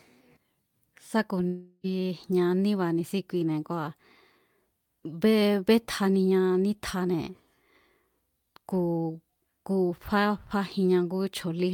sá ku̱nia xi jña̱ aníba̱ ni̱síkuine̱ ngua̱ bé bétjaniña nítjane̱ ku̱ ku̱fájinña ngú chjo̱líjan